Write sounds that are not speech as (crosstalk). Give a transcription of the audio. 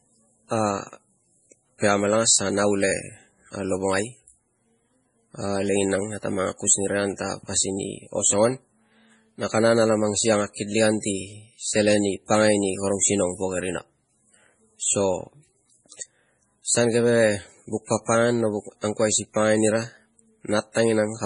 (hesitation) pege amalangas ta nau le lovongai (hesitation) lenginang nata mang akus nira ta pasin i osongon na kana nala mang siang akit lik an si selen i pakangai ni karong sinong pok e rina. So san keve vuk pakpakangaian no buk angkuai si pakangai nira nat tanginang,